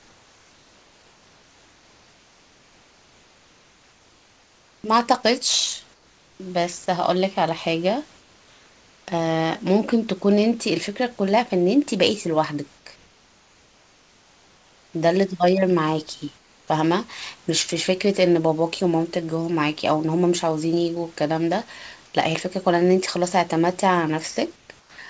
ما اعتقدش بس هقولك على حاجة آه ممكن تكون أنتي الفكرة كلها في إن أنتي بقيتي لوحدك ده اللي اتغير معاكي فاهمة مش في فكرة ان باباكي ومامتك جوه معاكي او ان هما مش عاوزين يجوا الكلام ده لا هي الفكرة كلها ان انت خلاص اعتمدتي على نفسك